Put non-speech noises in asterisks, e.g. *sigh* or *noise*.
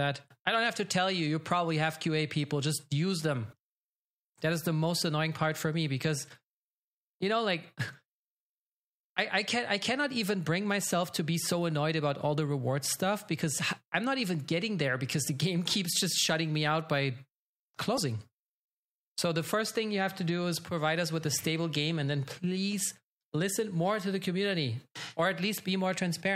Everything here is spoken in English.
that. I don't have to tell you, you probably have QA people. Just use them. That is the most annoying part for me because you know, like *laughs* I, I can I cannot even bring myself to be so annoyed about all the reward stuff because I'm not even getting there because the *laughs* game keeps just shutting me out by closing. So the first thing you have to do is provide us with a stable game and then please listen more to the community or at least be more transparent.